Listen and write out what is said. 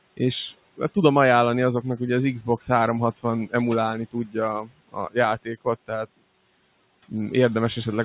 és hát tudom ajánlani azoknak, hogy az Xbox 360 emulálni tudja a játékot, tehát Mm, érdemes esetleg